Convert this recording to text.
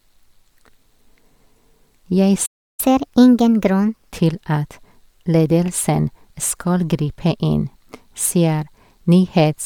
- Jeg ser ingen grunn til at ledelsen skal gripe inn, sier